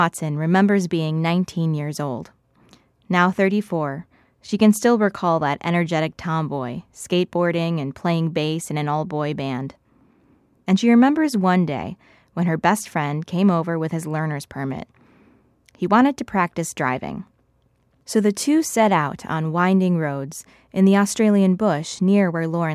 Watson remembers being 19 years old. Now 34, she can still recall that energetic tomboy, skateboarding and playing bass in an all boy band. And she remembers one day when her best friend came over with his learner's permit. He wanted to practice driving. So the two set out on winding roads in the Australian bush near where Lauren